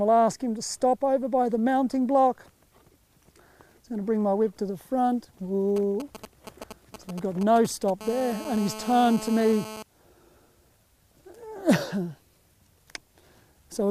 I'll ask him to stop over by the mounting block. I'm going to bring my whip to the front. So I've got no stop there. And he's turned to me. so we're